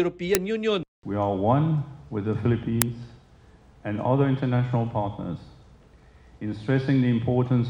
European Union. We are one with the Philippines and other international partners in stressing the importance